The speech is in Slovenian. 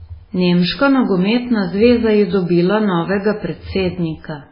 Nemška nogometna zveza je dobila novega predsednika.